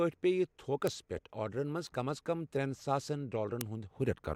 پٲٹھۍ پیٚیہِ تھوکَس پٮ۪ٹھ آرڈرن منٛز کم از کم ترٛٮ۪ن ساسن ڈالرن ہُنٛد ہُرٮ۪ر